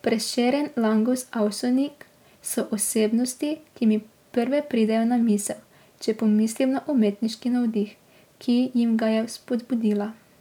Prešeren, Langus, Avsenik so osebnosti, ki mi prve pridejo na misel, če pomislim na umetniški navdih, ki jim ga je vzpodbudila.